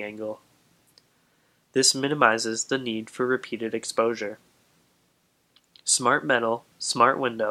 angle. This minimizes the need for repeated exposure. SmartMetal, smart window,